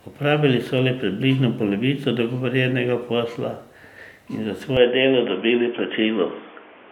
Opravili so le približno polovico dogovorjenega posla in za svoje delo dobili plačilo.